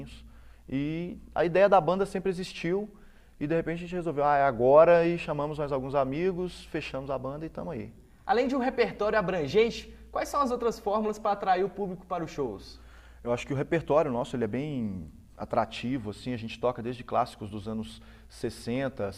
E a ideia da banda sempre existiu e de repente a gente resolveu, ah, é agora e chamamos mais alguns amigos, fechamos a banda e estamos aí. Além de um repertório abrangente, quais são as outras fórmulas para atrair o público para os shows? Eu acho que o repertório nosso ele é bem atrativo, assim, a gente toca desde clássicos dos anos 60,